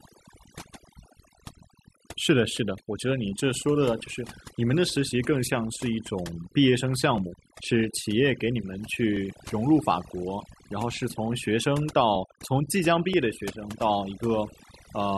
是的，是的，我觉得你这说的就是你们的实习更像是一种毕业生项目，是企业给你们去融入法国，然后是从学生到从即将毕业的学生到一个呃